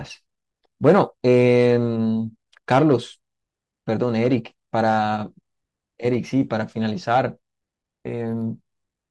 Bueno, em, Carlos, perdón, Eric, para Eric, sí, para finalizar, em,